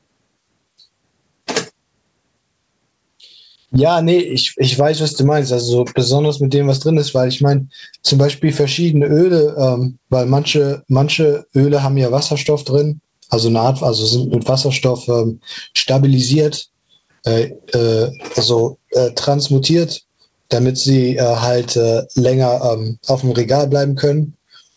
Ja, nee, ich, ich weiß, was du meinst. Also so besonders mit dem, was drin ist, weil ich meine, zum Beispiel verschiedene Öle, ähm, weil manche, manche Öle haben ja Wasserstoff drin, also eine Art, also sind mit Wasserstoff ähm, stabilisiert, äh, äh, also äh, transmutiert, damit sie äh, halt äh, länger ähm, auf dem Regal bleiben können.